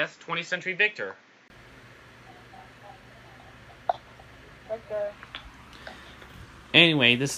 guest, 20th Century Victor. Anyway, this is